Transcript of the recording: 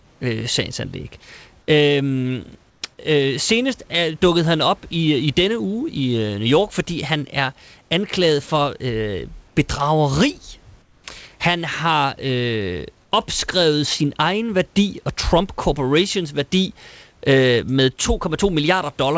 øh, sagsanlæg. Øhm, øh, senest er, øh, dukkede han op i, i denne uge i øh, New York, fordi han er anklaget for øh, bedrageri. Han har øh, opskrevet sin egen værdi og Trump Corporations værdi øh, med 2,2 milliarder dollars